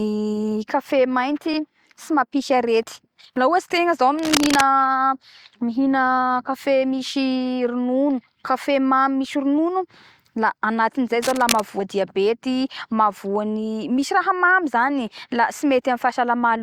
ny cafe mainty sy mapisy arety la ohatsy tegna zao mihina mihina cafe misy ronono cafe mamy misy ronono la agnatiny zay zao la misy diabeta mahavoany misy raha mamy zany la tsy mety amy fahasalama